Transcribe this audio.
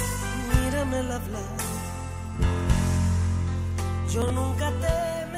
Yo nunca te